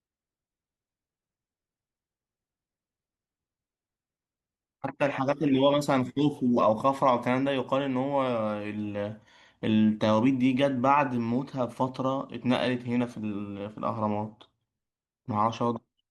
حتى الحاجات اللي هو مثلا خوفو أو خفرع والكلام ده يقال إن هو ال- التوابيت دي جت بعد موتها بفترة اتنقلت هنا في ال- في الأهرامات معرفش أقعد.